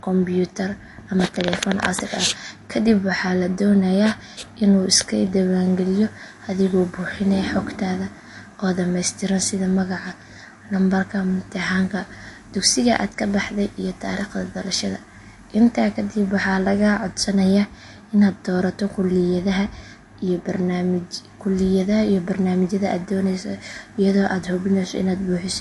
kombuyuutar ama taleefan casri ah. Kadib waxaa la doonayaa inuu iska diiwaangeliyo adigoo buuxinaya xogtaada oo dhameystiran sida magaca, lambarka imtixaanka, dugsiga aad ka baxday iyo taariikhda dhalashada. Intaa kadib waxaa lagaa codsanayaa inaad doorato kulliyadaha iyo barnaamijyada aad danaynayso iyadoo aad hubinayso inaad buuxisay